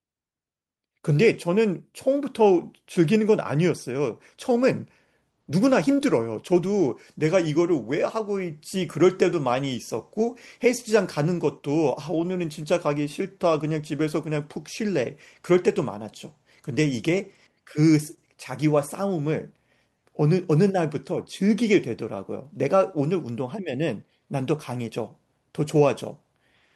근데 저는 처음부터 즐기는 건 아니었어요. 처음엔 누구나 힘들어요. 저도 내가 이거를 왜 하고 있지 그럴 때도 많이 있었고 헬스장 가는 것도 아, 오늘은 진짜 가기 싫다. 그냥 집에서 그냥 푹 쉴래. 그럴 때도 많았죠. 근데 이게 그 스- 자기와 싸움을 어느 어느 날부터 즐기게 되더라고요. 내가 오늘 운동하면은 난 더 강해져. 더 좋아져.